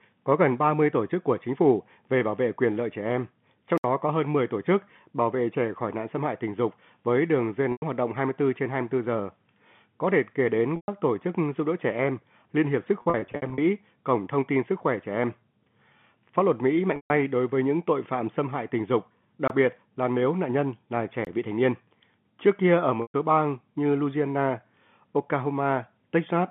có gần 30 tổ chức của chính phủ về bảo vệ quyền lợi trẻ em – trong đó có hơn 10 tổ chức bảo vệ trẻ khỏi nạn xâm hại tình dục với đường dây nóng hoạt động 24 trên 24 giờ. Có thể kể đến các tổ chức giúp đỡ trẻ em, Liên hiệp Sức khỏe trẻ em Mỹ, Cổng thông tin sức khỏe trẻ em. Pháp luật Mỹ mạnh tay đối với những tội phạm xâm hại tình dục, đặc biệt là nếu nạn nhân là trẻ vị thành niên. Trước kia ở một số bang như Louisiana, Oklahoma, Texas,